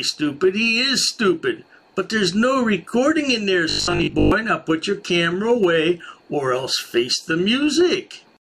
stupid. He is stupid. But there's no recording in there, sonny boy. Now put your camera away or else face the music.